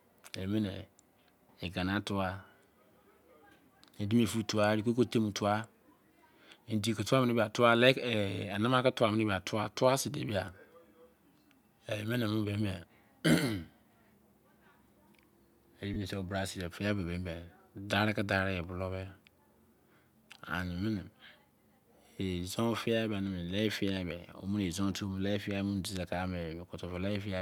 Mene igoñ tua, i demo fn tua. grikoko, femi tua, endi ke tua mine ba, nana ke tua mine tua se ne bra eme- ne mu, ye-bo se bra-sin, dari ke dari bolou, be an. izon fia, fei fiav. be. izontu lia fiah be. e. diseha.